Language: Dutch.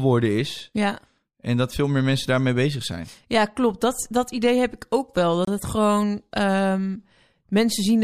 geworden is. Ja. En dat veel meer mensen daarmee bezig zijn. Ja, klopt. Dat, dat idee heb ik ook wel. Dat het gewoon ehm, mensen zien